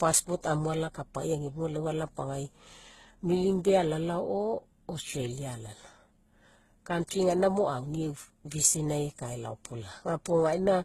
passport amu alakapai agefua lau alapagai milne bay ala lao or australia ala lao. Country gaina mo aunii e'u vision ai ekae laopolani ga puo gaina